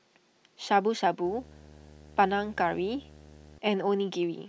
Shabu Shabu Panang Curry and Onigiri